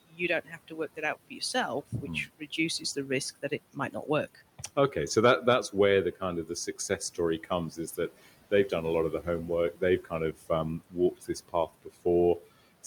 you don't have to work that out for yourself, which mm. reduces the risk that it might not work. Okay, so that that's where the kind of the success story comes is that they've done a lot of the homework, they've kind of um, walked this path before,